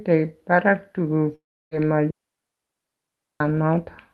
barak tuguk chegemache noto